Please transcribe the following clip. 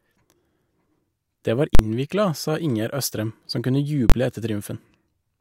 Det var innvikla sa Ingjerd Østrem, som kunne juble etter triumfen.